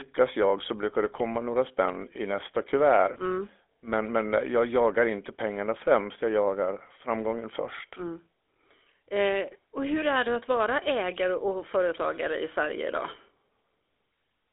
lyckas jag så brukar det komma några spänn i nästa kuvert. Mm. Men, men jag jagar inte pengarna främst, jag jagar framgången först. Mm. Eh, och hur är det att vara ägare och företagare i Sverige idag?